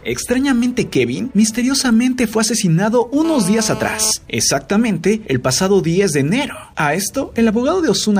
Extrañamente Kevin misteriosamente fue asesinado unos días atrás, exactamente el pasado 10 de enero. A esto, el abogado de Osuna